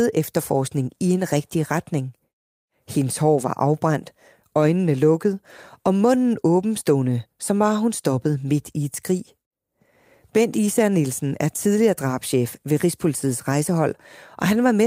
efterforskning i en rigtig retning. Hendes hår var afbrændt, øjnene lukket og munden åbenstående, som var hun stoppet midt i et skrig. Bent Især Nielsen er tidligere drabschef ved Rigspolitiets rejsehold, og han var med